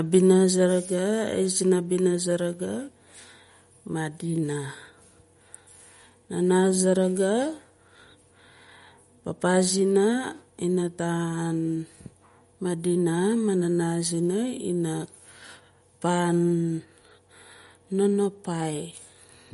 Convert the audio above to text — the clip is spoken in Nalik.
saraga aaizina bina saraga madina. Nana saraga papa zi- na mataan madina maan mama zi- na mataan nonopai